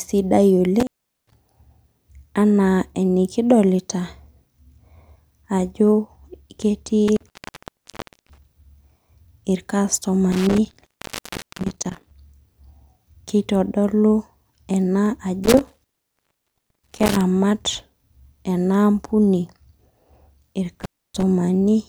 sidai oleng, anaa enikidolta ajo ketii irkastomani kitodolu ena ajo, keramat enaampuni irkastomani